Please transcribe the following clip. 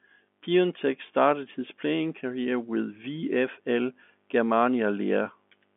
Piontek started his playing career with VfL Germania Leer.